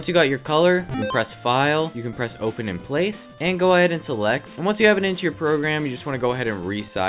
you got your color, you can press file, you can press open in place, and go ahead and select. And once you have it into your program, you just want to go ahead and resize